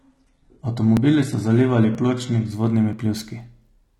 Avtomobili so zalivali pločnik z vodnimi pljuski.